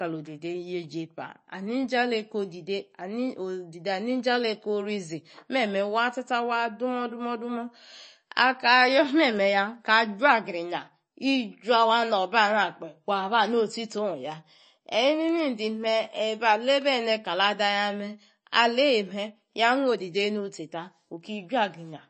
Kalodide, yeji epa ani injaleka odide odide anu injaleka orizi meme wasta sta dumo dumo dumo. Aka yo̱meme ya Aka jwagrinja ijwa-wa no̱be̱ ame kpe, waba-nosti-sti owng-ya. Eyi imime indim me, Eyi bs leba ene kalada yame, aleyme, ya ngo odidi nusti ta oki jwagringa